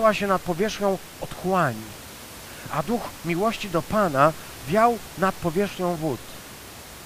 się nad powierzchnią otchłani, a duch miłości do Pana wiał nad powierzchnią wód.